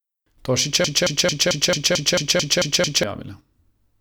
Tošićeva pojavila.